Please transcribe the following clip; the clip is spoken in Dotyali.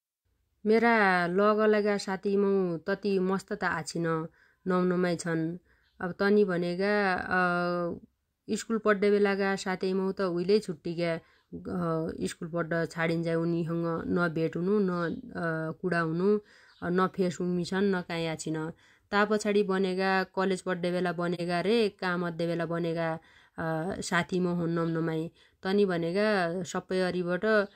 मेरा लगलाइगा साती मौ तति मस्त त आछिन नम्नमाइ छन् । अब तनि भनेगा स्कुल पड्डे बेलागा सातेइ मौ त उइलै छुट्टिग्या । स्कुल पड्ड छाणिन्झाइ उनीसँङ न भेट हुनो न कुणा हुनो न फेसबुकमी छन् न काइ आछिन । ता पछाणी बनेगा कलेज पड्डेबेला बनेगा रे काम अद्देबेला बनेगा साती मौ छन् नम्नमाइ । तनी भनेगा सप्पै अरिबट